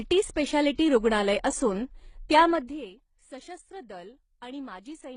speciality रुग्णालय असून त्यामध्ये सशस्त्र दल आणि माजी